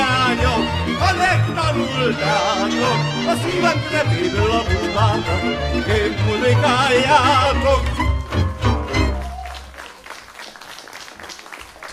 cigányok, ha megtanultátok a szívekre repéből a búvázatot, én publikáljátok.